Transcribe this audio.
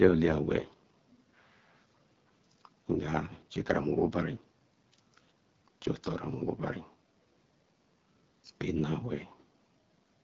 la olaye weeh nga chu obe nee obari chu otora wen bo obari bae na weeh